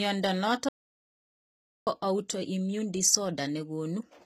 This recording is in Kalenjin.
Mnyondo noton autoimmune disorder negonu